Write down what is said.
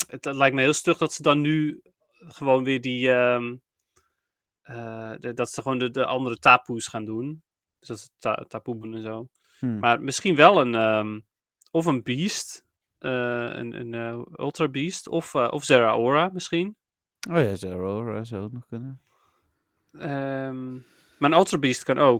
het, lijkt me heel stug dat ze dan nu gewoon weer die. Ehm, eh, dat ze gewoon de, de, andere tapoes gaan doen. Dus dat ze ta, tapu doen en zo. Hmm. Maar misschien wel een. Ehm, of een beest. Eh, een, een eh, Ultra Beast of, eh, of Zera Aura misschien. Oh ja, Zera Aura zou ook nog kunnen. Ehm, maar een Ultra Beast kan